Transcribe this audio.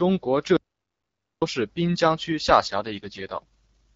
中国浙州市滨江区下辖的一个街道。